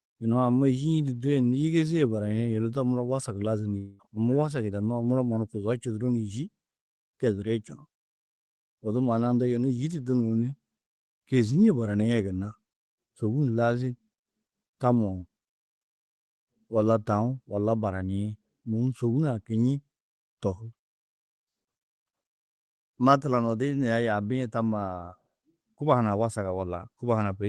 Yunu amma yî-ĩ du duyunu yigezîe barayinĩ, yunu to muro wasag lazim wasag yidannoó muro mannu kuzo čuduru ni yî keziri čunú. Odu maana-ã ndo yunu yî di dunuũ ni kêzie baraniĩ gunna, sôbun lazim tammo, walla taú, walla baraniĩ. Mûhum sôbun-ã kiñi tohú. Matlan odi-ĩ nû aya yaabii-ĩ tammaa, kuba hunã wasaga walla, kuba hunã kôi